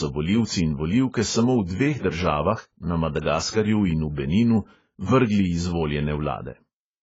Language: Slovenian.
so volilci in volilke samo v dveh državah – na madagaskarju in v beninu – vrgli izvoljene vlade.